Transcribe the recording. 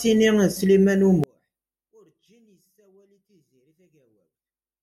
ini Sliman U Muḥ wurǧin yessawel i Tiziri Tagawawt.